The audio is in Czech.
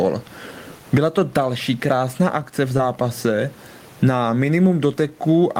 gol. Byla to další krásná akce v zápase na minimum doteků